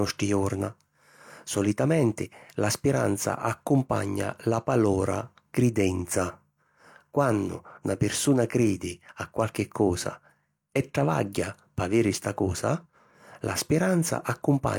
nostri jorna; solitamenti la spiranza accumpagna la palora ‘cridenza’. Quannu na pirsuna cridi a qualchi cosa e travagghia p'aviri sta cosa, la spiranza accumpagna